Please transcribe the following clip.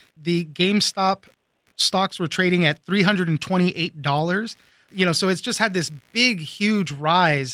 The GameStop stocks were trading at $328. You know, so it's just had this big, huge rise.